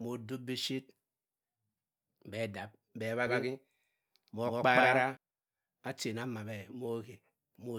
mo duk biphir bhe ad adap bhe awakki bhe akpara achina mmaa me mohe mo